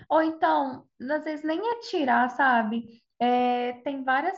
Ou então, às vezes nem é tirar, sabe? É, tem várias